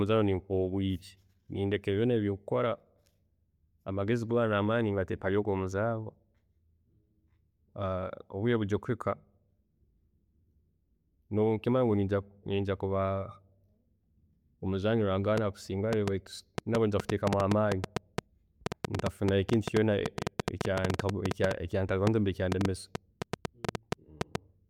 ogu’omuzaano ninguha obwiire, nindeka ebindi ebi nkukora amagezi goona na’amaani ningateeka hari ogu’omuzaano, obwiire bujye kuhika, nobu nkukimanya ngu ninyija kuba omuzaani rurangaanwa akusingayo baitu nabwe ninyija kuteekamu amaani, ntafuna ekintu kyoona ekyantaribaniza rundi ekyandemesa.